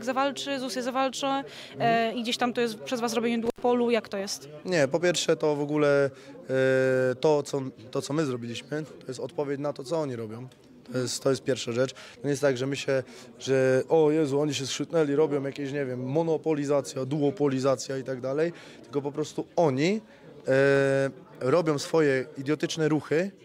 zawalczy, je zawalczy mhm. e, i gdzieś tam to jest przez was robienie duopolu, jak to jest? Nie, po pierwsze to w ogóle e, to, co, to co my zrobiliśmy, to jest odpowiedź na to, co oni robią. To jest, to jest, pierwsza rzecz. To nie jest tak, że my się, że o Jezu, oni się skrzytnęli, robią jakieś, nie wiem, monopolizacja, duopolizacja i tak dalej, tylko po prostu oni e, robią swoje idiotyczne ruchy,